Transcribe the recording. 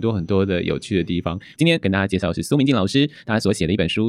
多很多的有趣的地方。今天跟大家介绍是苏明静老师他所写的一本书，